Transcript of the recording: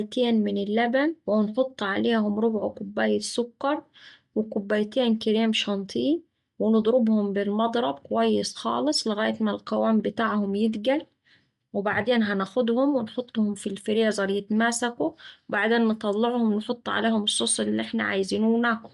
كوبايتين من اللبن ونحط عليهم ربع كوباية سكر وكوبايتين كريم شانتيه ونضربهم بالمضرب كويس خالص لغاية ما القوام بتاعهم يتقل وبعدين هناخدهم ونحطهم في الفريزر يتماسكو وبعدين نطلعهم ونحط عليهم الصوص اللي إحنا عايزينه وناكله.